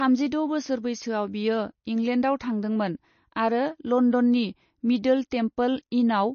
थामजिद' बोसोर बैसोआव बियो इंलेण्डआव थांदोंमोन आरो लन्दननि मिदोल टेमपोल इनआव